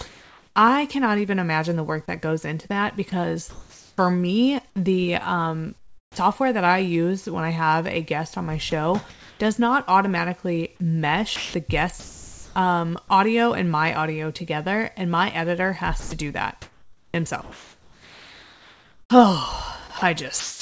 I cannot even imagine the work that goes into that because for me, the um, software that I use when I have a guest on my show does not automatically mesh the guest's um, audio and my audio together, and my editor has to do that himself. Oh, I just